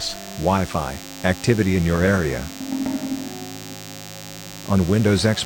Wi-Fi, activity in your area, on Windows XP.